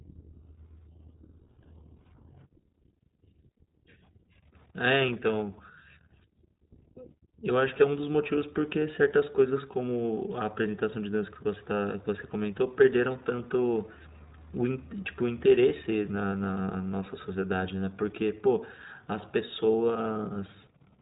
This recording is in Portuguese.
É, então. Eu acho que é um dos motivos porque certas coisas como a apresentação de dança que você, tá, que você comentou perderam tanto o, in- tipo, o interesse na, na nossa sociedade, né? Porque, pô, as pessoas